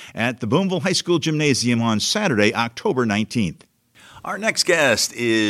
at the Boonville High School Gymnasium on Saturday, October 19th. Our next guest is